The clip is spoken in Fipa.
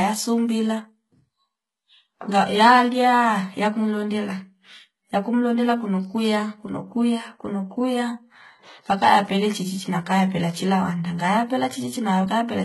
aya sumbila nga yaliaa yaku mndondela yaku mlondela kunukiwa- kunukuiwa- kunukiwa paka yapale chichi chikana kaya pela chino wanda ngaya pela chichi nawanga pela